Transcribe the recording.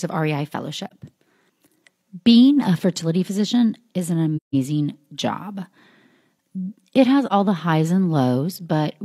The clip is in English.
of REI fellowship. Being a fertility physician is an amazing job. It has all the highs and lows, but